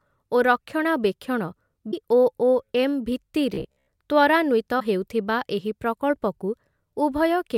ଓ ରକ୍ଷଣାବେକ୍ଷଣ ବି.ଓ.ଓ.ଏମ୍‌. ଭିତ୍ତିରେ ତ୍ୱରାନ୍ୱିତ ହେଉଥିବା ଏହି ପ୍ରକଳ୍ପକୁ ଉଭୟ